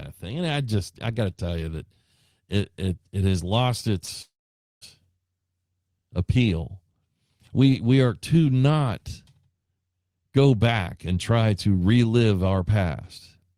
of thing and i just i gotta tell you that it it, it has lost its appeal we we are to not go back and try to relive our past